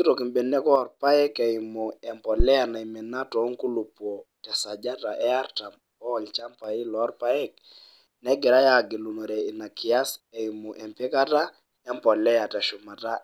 sikitok mbenek oo irpaek eimu embolea naimina to nkulupuok tesajata e arrtam oo ilchambai loo irpaek negirai aagilinore ina kias eimu empikata e mpolea teshumata